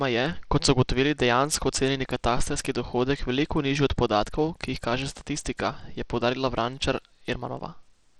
je, kot so ugotovili, dejansko ocenjeni katastrski dohodek veliko nižji od podatkov, ki jih kaže statistika, je poudarila Vraničar Ermanova.